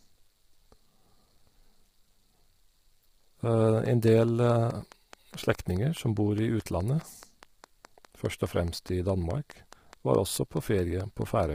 En del slektninger som bor i utlandet, først og fremst i Danmark, var også på ferie på Færøyene.